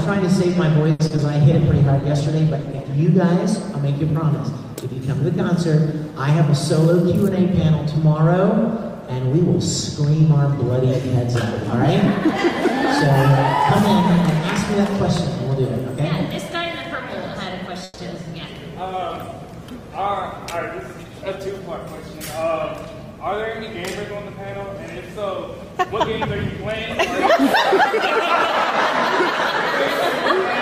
trying to save my voice because I hit it pretty hard yesterday. But if you guys, I'll make you a promise. If you come to the concert, I have a solo Q and A panel tomorrow and we will scream our bloody heads out, all right? so come in and ask me that question, and we'll do it, okay? Yeah, this guy in the purple had a question, yeah. Uh, all right, all right this is a two-part question. Um, are there any gamers on the panel? And if so, what games are you playing? Or, are you